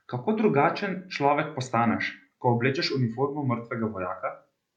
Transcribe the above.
Kako drugačen človek postaneš, ko oblečeš uniformo mrtvega vojaka?